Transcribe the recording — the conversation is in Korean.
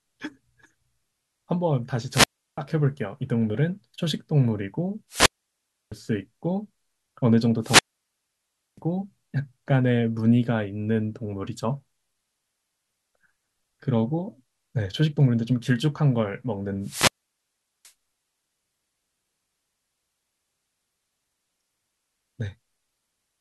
한번 다시 싹 해볼게요. 이 동물은 초식 동물이고, 수 있고, 어느 정도 동물이고, 약간의 무늬가 있는 동물이죠. 그러고, 네, 초식 동물인데 좀 길쭉한 걸 먹는 네.